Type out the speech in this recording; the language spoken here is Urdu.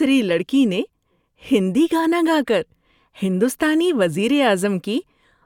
لڑکی نے ہندی گانا گا کر ہندوستانی وزیر اعظم کی